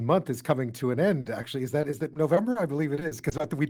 Month is coming to an end. Actually, is that is that November? I believe it is because uh, we